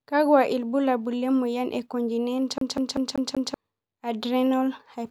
Kakwa ibulabul le moyian e congenital adrenal